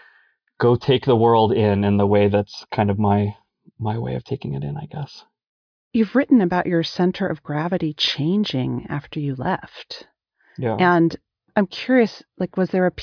go take the world in in the way that's kind of my, my way of taking it in, I guess you've written about your center of gravity changing after you left. Yeah. And I'm curious, like, was there a